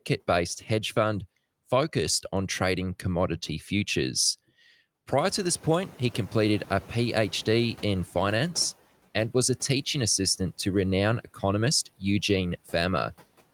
based hedge fund focused on trading commodity futures. Prior to this point, he completed a PhD in finance and was a teaching assistant to renowned economist Eugene Fama.